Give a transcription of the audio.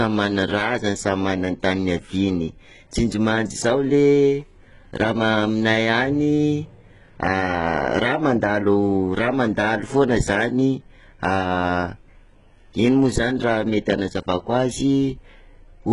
samy razany, samy tany niaviany, tsindrimandry zao ley, raha ma- aminay any, raha mandalo, raha mandalo foana zany, ino zany raha mety hanazavako azy,